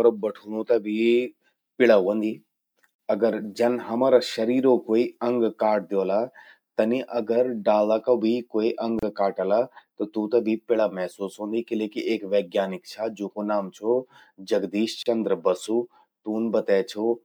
अर बठलूं ते भी पिड़ा व्हंदि। अगर जन हमरा शरीरो कोई अंग काट द्योला, तनि अगर डाला का भी क्वे अंग काटला, त तूंते भी पिड़ा महसूस व्हंदि। किले कि एक वैज्ञानिक छा, जूंकू नाम छो जगदीश चंद्र बसु। तून बतै छो